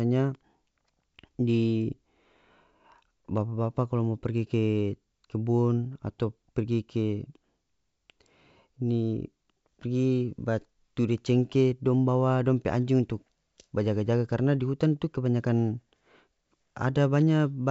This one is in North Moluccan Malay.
biasanya di bapa-bapa kalu mo pergi ke kebun atau pergi ke ni pigi ba cude cengke dong bawa dong pe anjing untuk ba jaga-jaga karna di hutan tu kebanyakan ada banya